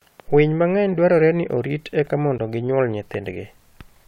winy mang'eny dwarore ni orit eka mondo gi nyuol nyithindgi.